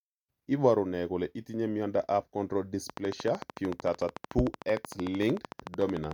Iporu ne kole itinye miondap Chondrodysplasia punctata 2 X linked dominant?